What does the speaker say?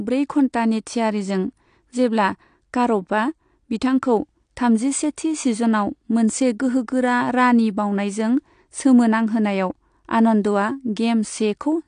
ब्रै घन्तानि थियारिजों, जेब्ला कारप'भआ बिथांखौ थामजिसेथि सिजनाव मोनसे गोहोगोरा रानी बावनायजों सोमोनांहोनायाव आनन्दआ गेम सेखौ